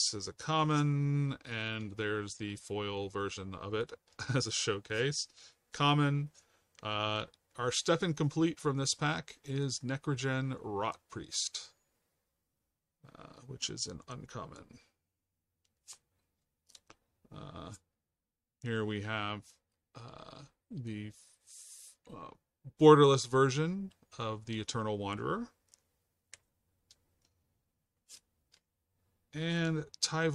as a common, and there's the foil version of it as a showcase. Common. Uh, our step-and-compleat from this pack is Necrogen Rot Priest, uh, which is an uncommon. Uh, here we have uh, the uh, borderless version of the Eternal Wanderer. And